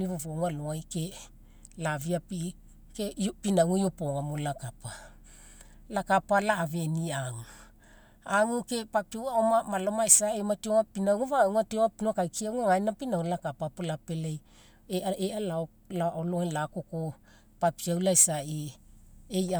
fofouga alogai ke lafiapi ke pinauga iopoga mo lakapa. Lakapa la'afeni agu, ague kai papiau agao malao maisa eoma deo ega pinauga gagauga lapealai deo ega pinauga akaikiai auga gaina pinauga lakapa puo lapealai ea alogai lakoko papiau laisaii e'i